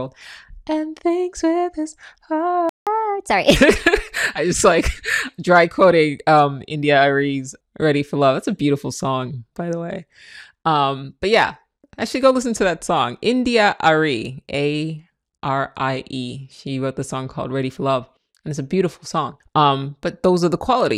and thinks with his heart. Sorry. I just like dry quoting um India Arie's Ready for Love. That's a beautiful song, by the way. Um, but yeah, I should go listen to that song. India Arie, A R I E. She wrote the song called Ready for Love. And it's a beautiful song. Um, but those are the qualities,